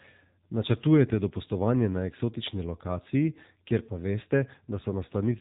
Načrtujete dopustovanje na eksotični lokaciji, kjer pa veste, da so nastanitve